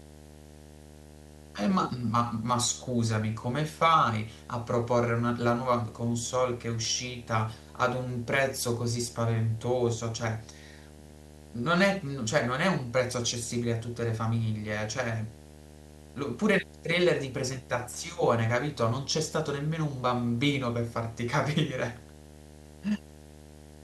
Eh, ma, ma- ma scusami, come fai a proporre una- la nuova console che è uscita ad un prezzo così spaventoso? Cioè, non è, cioè, non è un prezzo accessibile a tutte le famiglie, cioè, lo- pure il trailer di presentazione, capito? Non c'è stato nemmeno un bambino per farti capire.